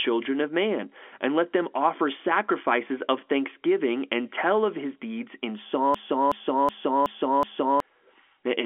children of man. And let them offer sacrifices of thanksgiving and tell of his deeds in songs And